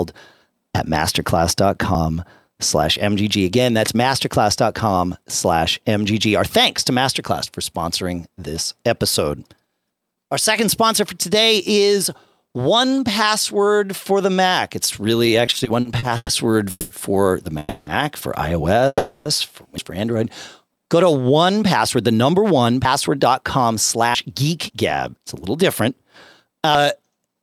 at masterclass.com slash MGG. Again, that's masterclass.com slash MGG. Our thanks to Masterclass for sponsoring this episode. Our second sponsor for today is one password for the Mac. It's really actually one password for the Mac, for iOS, for Windows, for Android. Go to one password, the number one password.com slash geek gab. It's a little different. Uh,